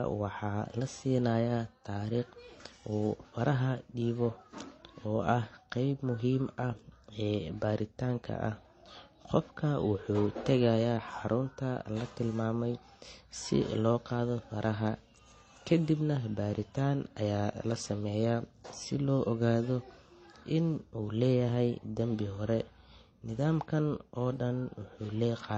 waxaa la siinayaa taariikh uu faraha dhiibo oo ah qayb muhiim ah oo baaritaanka ah. Qofka wuxuu tagayaa xarunta la tilmaamay si loo qaado faraha, kadibna baaritaan ayaa la sameeyaa si loo ogaado in uu leeyahay dambi hore. Nidaamkan oo dhan wuxuu